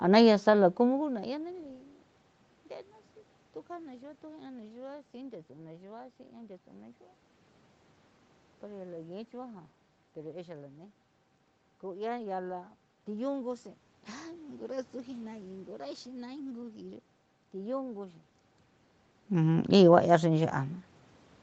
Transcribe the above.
ana ya sala como gu'ia na ni nge na tsitjo jan na ncho tho gea na ncho a si'in the tsuna yoa si'in the tsuna nchu pero yala gue ncho a jan pero e xrala nee koya yala thiyu nguse ko ra tsujina ko ra ixi nai gu thiyu ngo ngigua ya xrenchi ana.